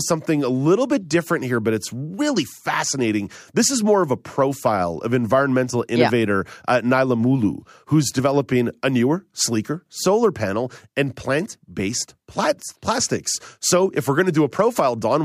something a little bit different here, but it's really fascinating. This is more of a profile of environmental innovator yeah. uh, Naila Moloo, who's developing a newer, sleeker solar panel and plant based plat- plastics. So, if we're going to do a profile, Don,